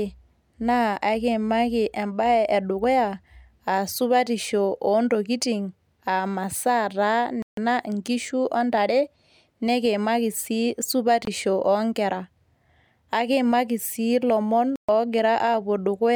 naa aikiimaki embae e dukuya aa supatisho oo ntokitin aa masaa taa nena nkishu o ntare ,nikiimaki sii supatisho oo nkera. Ekimaaki sii lomon oogira aapuo dukuya